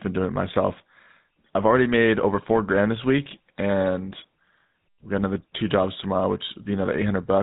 been doing it myself. I've already made over 4 grand this week and we got another two jobs tomorrow, which would be another 800 bucks.